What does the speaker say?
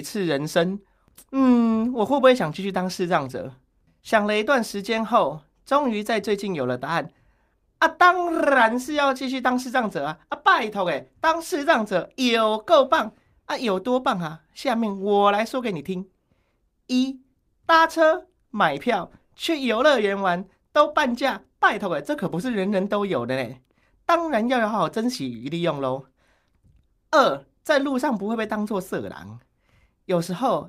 次人生，嗯，我会不会想继续当视障者？想了一段时间后，终于在最近有了答案。啊，当然是要继续当视障者啊！啊，拜托哎，当视障者有够棒啊，有多棒啊！下面我来说给你听：一搭车、买票、去游乐园玩都半价，拜托哎，这可不是人人都有的呢。当然要好好珍惜与利用喽。二，在路上不会被当作色狼。有时候